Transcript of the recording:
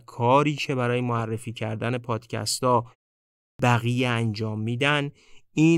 کاری که برای معرفی کردن پادکست ها بقیه انجام میدن این